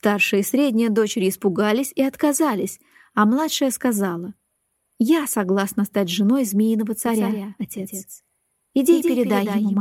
Старшие и средняя дочери испугались и отказались, а младшая сказала, «Я согласна стать женой змеиного царя, отец». Иди и передай ему мои